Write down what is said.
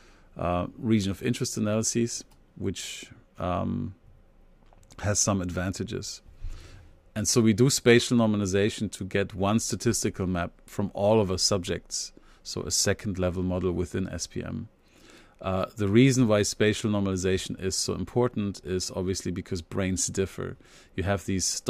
uh, region of interest analyses, which um, has some advantages. And so we do spatial normalization to get one statistical map from all of our subjects so a second level model within SPM. Uh, the reason why spatial normalization is so important is obviously because brains differ. You have these